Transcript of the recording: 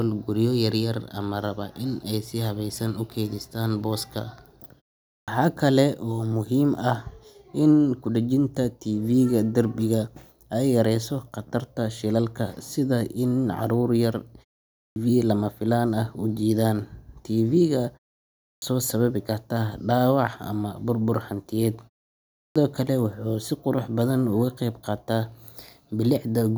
guryo yaryar ama raba in ay si habaysan u kaydiyaan booska. Waxaa kale oo muhiim ah in kudajinta TV-ga derbiga ay yareyso khatarta shilalka, sida in carruur yar si lama filaan ah u jiidaan TV-ga, taasoo sababi karta dhaawac ama burbur hantiyeed. Sidoo kale, wuxuu si qurux badan uga qeyb qaataa bilicda